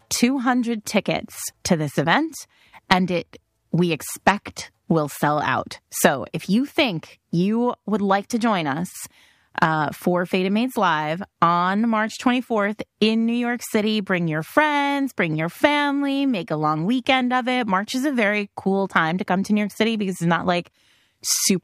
200 tickets to this event, and it we expect will sell out. So if you think you would like to join us uh, for Fated Mates Live on March 24th in New York City, bring your friends, bring your family, make a long weekend of it. March is a very cool time to come to New York City because it's not like super